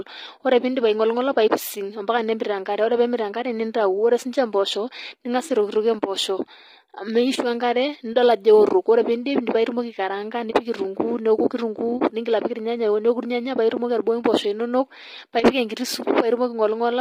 ore piindip aing'oling'ola pae ipising' mpaka nemit enkare ore pee emit enkare nintau. Ore siinje mboosho, ning'as aitoktokie mboosho o meishu enkare nidol ajo eoto. Ore piindip pae itumoki aikaraang'a nipik kitung'uu, neoku kitung'uu ning'il apik irnyanyak, neoku irnyanyak paake itumoki atubukoki imboosho inonok paake ipik enkiti supu paake itumoki aing'oling'ola